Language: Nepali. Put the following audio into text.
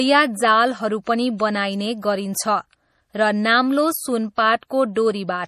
जालहरू पनि बनाइने गरिन्छ र नाम्लो सुनपाटको डोरीबाट